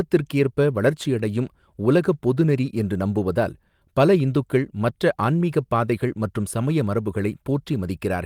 காலத்துக்கேற்ப வளர்ச்சியடையும் உலகப் பொது நெறி என்று நம்புவதால், பல இந்துக்கள் மற்ற ஆன்மிகப் பாதைகள் மற்றும் சமய மரபுகளையும் போற்றி மதிக்கிறார்கள்.